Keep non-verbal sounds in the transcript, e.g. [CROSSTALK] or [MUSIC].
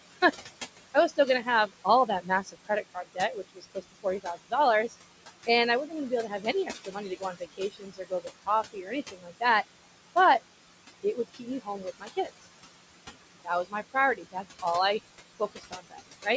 [LAUGHS] I was still going to have all that massive credit card debt, which was close to $40,000. And I wasn't going to be able to have any extra money to go on vacations or go get coffee or anything like that. But it would keep me home with my kids. That was my priority. That's all I focused on then, right?